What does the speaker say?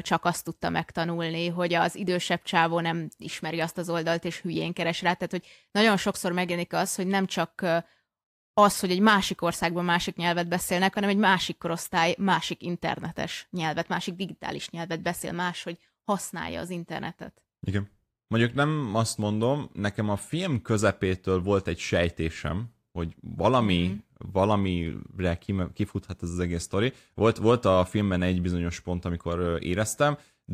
csak azt tudta megtanulni, hogy az idősebb csávó nem ismeri azt az oldalt, és hülyén keres rá. Tehát, hogy nagyon sokszor megjelenik az, hogy nem csak az, hogy egy másik országban másik nyelvet beszélnek, hanem egy másik korosztály másik internetes nyelvet, másik digitális nyelvet beszél más, hogy használja az internetet. Igen. Mondjuk nem azt mondom, nekem a film közepétől volt egy sejtésem, hogy valami mm valamire kifuthat ez az egész sztori. Volt, volt a filmben egy bizonyos pont, amikor éreztem,